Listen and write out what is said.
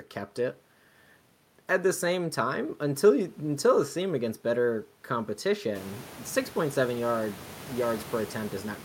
of kept it. At the same time, until you until the team against better competition, 6.7 yard yards per attempt is not